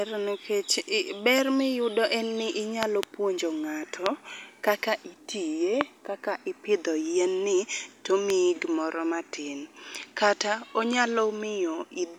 nikech ber ma iyudo en ni inyalo puonj ng'ato kaka itiye, kaka ipidho yien ni tomiyi gimoro matin. Kata onyalo miyo idhi